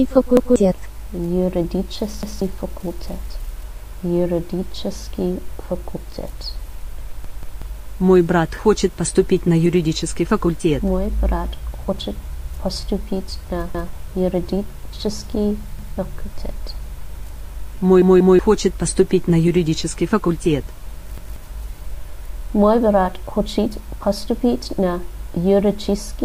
факультет юридический факультет юридический факультет мой брат хочет поступить на юридический факультет. Мой брат хочет поступить на юридический юридический факультет. Мой брат хочет поступить на юридический факультет. Мой брат хочет поступить на юридический